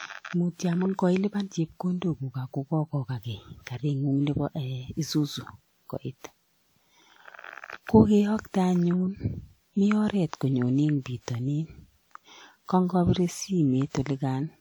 Mutio amun koilipan chepkondoguk ako kokokagei karing'ung' nebo isuzu koit. Kokeyokte anyun mi oret konyoni eng pitonin. Kangopire simet olikan